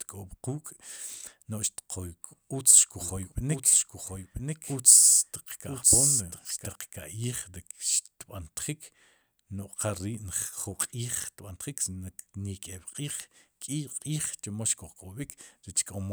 xtk'oob'quuk', no'j qoy utz xkuj joyb'nik, utz tiqka'jpoom, ri xtiq ka'yij, ri xtb'antjik, no qa ri jun q'iij tb'antjin ni k'eeb'q'iij, k'iy q'iij chemo xkuj k'ob'ik rech k'omo